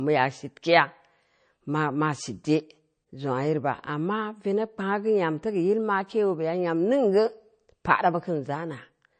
kummuya sitkeya, ma maa sit je zongna yere ba, amma veneb kpangnu geu nyam teu keu yil ma’ke oo beya nyam ningn geu, pa’rabu kin za’na